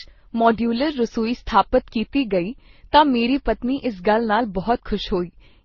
Modular ਰਸੋਈ ਸਥਾਪਤ ਕੀਤੀ ਗਈ ਤਾਂ ਮੇਰੀ ਪਤਨੀ ਇਸ ਨਾਲ ਬਹੁਤ ਖ਼ੁਸ਼ ਹੋਈ।